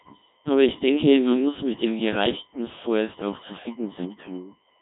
Aber ich denke, man muss mit dem Erreichten vorerst auch zufrieden sein können.